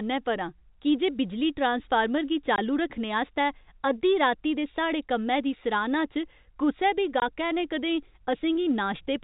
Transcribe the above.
पर आं की जे बिजली ट्रांसफार्मर गी चालू रक्खने आस्तै अद्धी राती दे साढ़े कम्मै दी सराह्‌ना च कुसै बी गाह्कै ने कदें असें गी नाश्ते